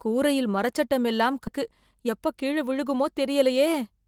கூரையில் மரச்சட்டம் எல்லாம் கிடக்கு, எப்ப கீழ விழுகுமோ தெரியலயே.